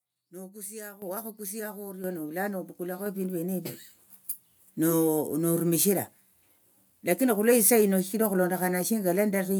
nokusiakhu wakhakusiakhu orio novulano ovukulakho evindu vyenevi no norumishira lakini khulwo isahino shichira okhulondokhana shinga lendali